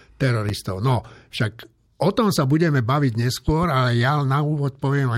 teroristov. No, však O tom sa budeme baviť neskôr, ale ja na úvod poviem